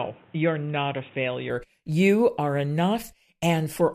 you're not a failure. You are enough. And for